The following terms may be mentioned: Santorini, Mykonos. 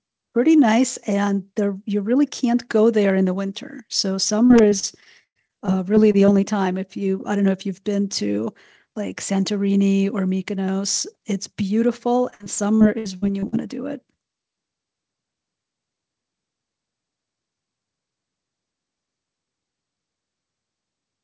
pretty nice and they you really can't go there in the winter. So summer is uh, really the only time if you I don't know if you've been to like Santorini or Mykonos. It's beautiful and summer is when you want to do it.